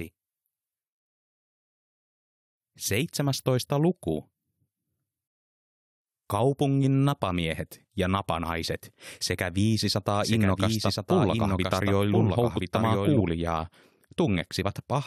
17 luku. Kaupungin napamiehet ja napanaiset sekä 500 innokasta pullakahvitarjoilun houkuttamaa kuulijaa tungeksivat